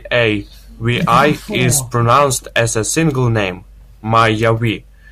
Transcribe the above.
is pronounced as a single name, "Ma-ya-vee",